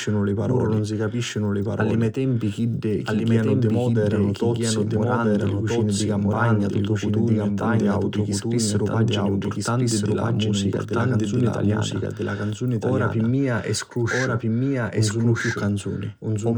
puru si nun capisciu li palori. A li mei tempi chiddi chi jianu di moda eranu Tozzi, Murandi, Li Cucini di Campagna, Totu Cutugnu e tanti autri chi scrissiru pagini mpurtanti di la musica e la canzuna taliana. Ora pi mia è scrusciu, nun sunnu